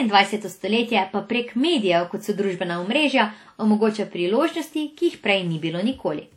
Enaindvajseto stoletje pa prek medijev, kot so družbena omrežja, omogoča priložnosti, ki jih prej ni bilo nikoli.